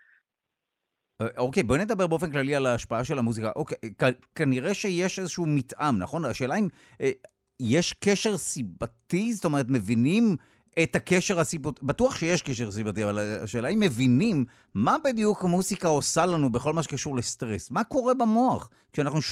אה, אוקיי, בואי נדבר באופן כללי על ההשפעה של המוזיקה. אוקיי, אה, כנראה שיש איזשהו מתאם, נכון? השאלה אם אה, יש קשר סיבתי, זאת אומרת, מבינים את הקשר הסיבתי, בטוח שיש קשר סיבתי, אבל אה, השאלה אם מבינים מה בדיוק המוזיקה עושה לנו בכל מה שקשור לסטרס. מה קורה במוח כשאנחנו